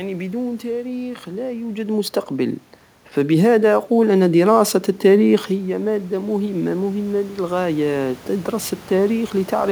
يعني بدون تاريخ لايوجد مستقبل فبهادا نقول ان دراسة التاريخ هي مادة مهمة مهمة للغاية تدرس التاريخ لتعرف